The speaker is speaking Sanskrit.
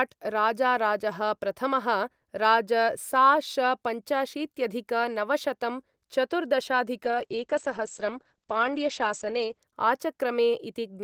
राजाराजः प्रथमः राज सा.श.पञ्चाशीत्यधिक नवशतं चतुर्दशाधिक एकसहस्रं पाण्ड्यशासने आचक्रमे इति